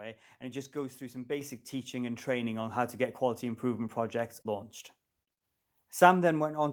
And it just goes through some basic teaching and training on how to get quality improvement projects launched. Sam then went on